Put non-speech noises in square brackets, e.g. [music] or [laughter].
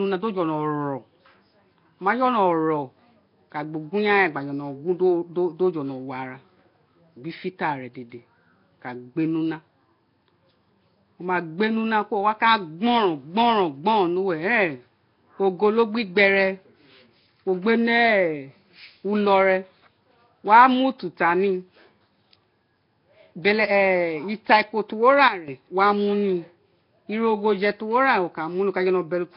una do jolo ro o ma jolo ro wo ka gba ugun yan gba jolo guo do jolo wa ara bi filter re dede wo ka gbe ni una wo ma gbe ni una kuri wo waka gborou ni uwe ireye ogolo gbi gbe re [noise] wo gbe ni [noise] uli re wa inu ututa ni itariko ti wo ra ren wa mu ni iri goja ti wo ra ren ka muni wo ka jolo bele ututa